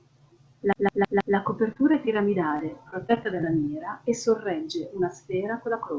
La copertura è piramidale, protetta da lamiera, e sorregge una sfera con la